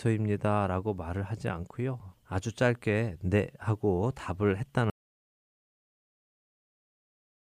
에서입니다라고 말을 하지 않고요. 아주 짧게 네 하고 답을 했다는